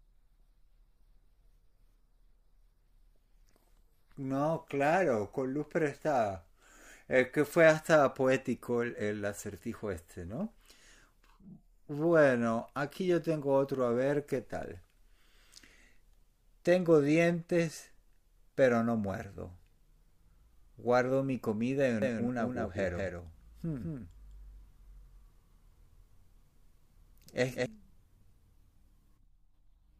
no, claro, con luz prestada. Es que fue hasta poético el, el acertijo este, ¿no? Bueno, aquí yo tengo otro, a ver qué tal. Tengo dientes, pero no muerdo. Guardo mi comida en un agujero. Hmm, Es